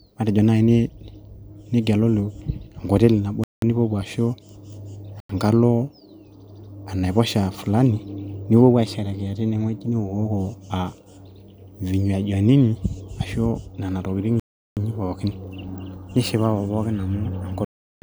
matejo naaji nigelulu enkoteli nabo nipuopuo ashuu enkalo enaiposha fulani nipuo puo aisherekea tenewueji niwokuwoko aa irkinywajini inyi ashu nena tokitin pookin nishipapa pookin amu enkolong